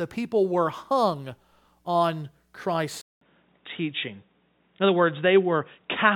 people were hung on Christ's teaching. In other words, they were